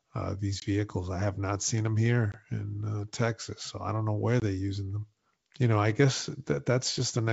uh, these vehicles. I have not seen them here in uh, Texas, so I don't know where they're using them you know, I guess that that's just the